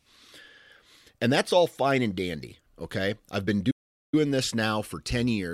And that's all fine and dandy. Okay. I've been doing this now for 10 years.